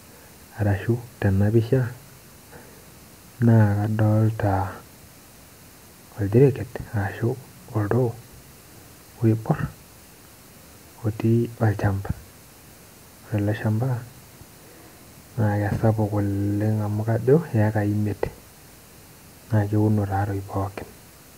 arashu tenapisha, na kadolta oldiriket arashu oltoo oibor, otii olchamba. Ore ele shamba, na kesapuk oleng amu kajo iekai imiet. Na keuno tatoi pookin.